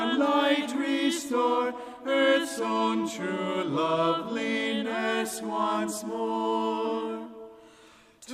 light restore earth's own true loveliness once more.